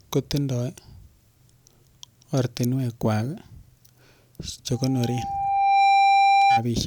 kotindoi ortinwekwak chekonore rapishek